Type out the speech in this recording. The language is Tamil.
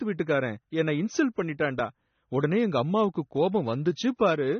வீட்டுக்காரன் என்ன இன்சல்ட் பண்ணிட்டான்டா, உடனே எங்க அம்மாவுக்கு கோபம் வந்துச்சு பாரு!